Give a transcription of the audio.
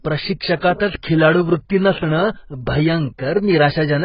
प्रशिक्षकातच खिलाडूवृत्ती नसणं भयंकर निराशाजनक